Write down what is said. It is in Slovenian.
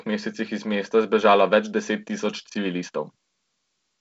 mesecih iz mesta zbežalo več deset tisoč civilistov.